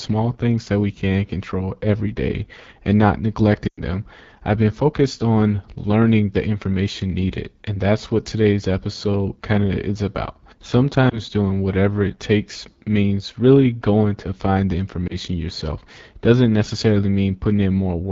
small things that we can control every day and not neglecting them, I've been focused on learning the information needed, and that's what today's episode kind of is about. Sometimes doing whatever it takes means really going to find the information yourself. doesn't necessarily mean putting in more